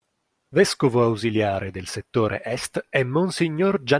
Vescovo ausiliare del settore est è monsignor